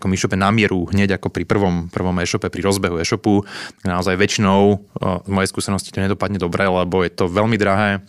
nejakom e-shope na mieru, hneď ako pri prvom, prvom e-shope, pri rozbehu e-shopu. Naozaj väčšinou e, z mojej skúsenosti to nedopadne dobre, lebo je to veľmi drahé.